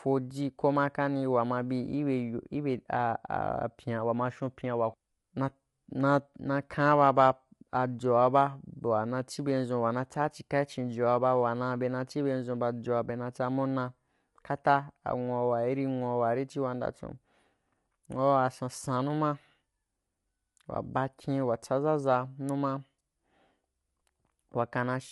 foji koma kanī wa ma bi ibe ya ibe pyin’a wama shun pyìnbia wa na kan ba bajoa ba wa na chī ben dʒun wana tsaa chika ichinjoa ba wana bena chiben dʒun bajoa bena tsa munna kata a nwuawa irí nwuawal chi waana chon nwuawa sansan numa wa bakyīn wa tsaʒaʒa numa wa kana